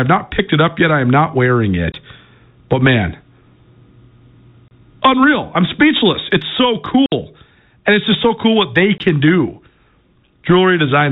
I've not picked it up yet. I am not wearing it. But man, unreal. I'm speechless. It's so cool. And it's just so cool what they can do. Jewelry Design